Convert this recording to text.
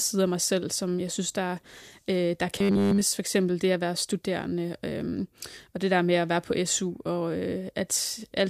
sider af mig selv, som jeg synes, der, øh, der kan mimes. For eksempel det at være studerende, øh, og det der med at være på SU, og øh, at